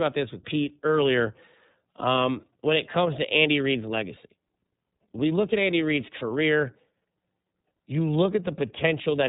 about this with Pete earlier. Um, when it comes to Andy Reid's legacy, we look at Andy Reid's career. You look at the potential that